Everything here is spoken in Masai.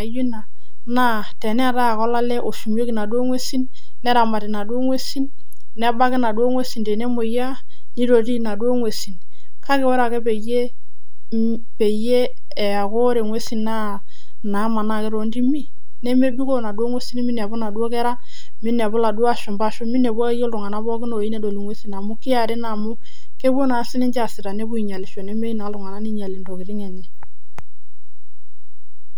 naijo nena naa teneetai ake olale oshumieki inaduo ng'uesin, neramati inaduo ng'uesin, nebaki inaduo ng'uesin tenemueyiaa, nitoti inaduo ng'uesin. Kake ore ake peyie peyie eyaku ore ng'uesin naa inamanaa ake too ntimi nemebikoo inaduo ng'uesin minepu inaduo kera, minepu iladuo ashumba ashu minepu akeyie iltung'anak pookin loyiu nedol ing'uesin amu kiari naa amu kepuo naa siinche aasita nepuo ainyalisho nemeyiu naa iltung'anak ninyali intokitin enye.